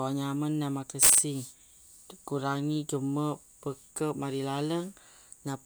nyameng namakessing kurangi gemmeq pekkeq marilaleng